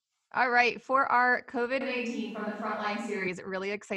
All right, for our COVID 19 from the Frontline series, really excited